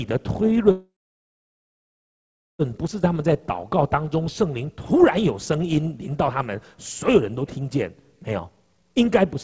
的推论不是他们在祷告当中，圣灵突然有声音临到他们，所有人都听见没有？应该不是